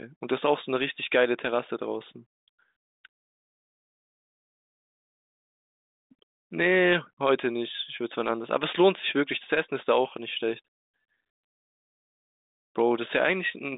Und das ist auch so eine richtig geile Terrasse draußen. Nee, heute nicht. Ich würde es wann anders. Aber es lohnt sich wirklich. Das Essen ist da auch nicht schlecht. Bro, das ist ja eigentlich ein